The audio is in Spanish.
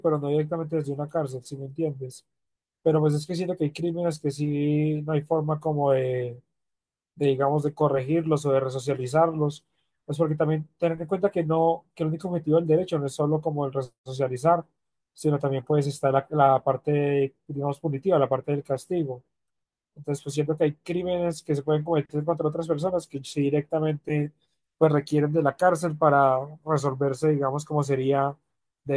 pero no directamente desde una cárcel, si me entiendes. Pero pues es que siento que hay crímenes que sí no hay forma como de, de, digamos, de corregirlos o de resocializarlos. Pues porque también tener en cuenta que no, que el único objetivo del derecho no es solo como el resocializar, sino también pues está la, la parte, digamos, punitiva, la parte del castigo. Entonces, pues siento que hay crímenes que se pueden cometer contra otras personas que sí directamente pues requieren de la cárcel para resolverse, digamos, como sería